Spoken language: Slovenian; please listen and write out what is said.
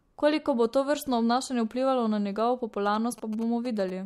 Koliko bo tovrstno obnašanje vplivalo na njegovo popularnost, pa bomo videli.